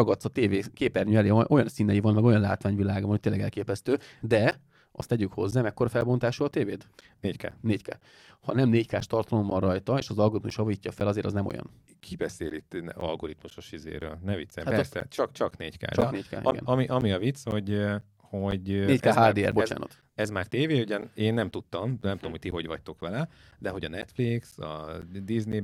ragadsz a tévé képernyő elé, olyan színei van, meg olyan látványvilága van, hogy tényleg elképesztő, de azt tegyük hozzá, mekkora felbontású a tévéd? 4K. 4K. Ha nem 4K-s tartalom van rajta, és az algoritmus javítja fel, azért az nem olyan. Ki beszél itt algoritmusos izéről? Ne viccelj. Hát persze, a... csak, csak 4K. Csak 4K, ami, ami a vicc, hogy hogy... 4K ez HDR, már, bocsánat. Ez, ez már tévé, ugye én nem tudtam, nem tudom, hogy ti hogy vagytok vele, de hogy a Netflix, a Disney,